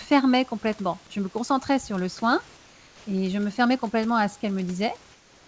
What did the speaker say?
fermais complètement. Je me concentrais sur le soin et je me fermais complètement à ce qu'elle me disait.